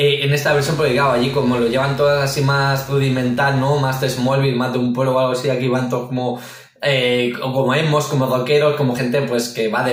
eh, en esta versión, pues claro, allí como lo llevan todas así más rudimental, ¿no? Más de Smallville, más de un pueblo o algo así, aquí van todos como eh, como hemos, como rockeros, como gente pues que va de